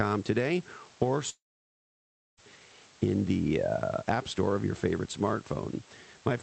today or in the uh, app store of your favorite smartphone. My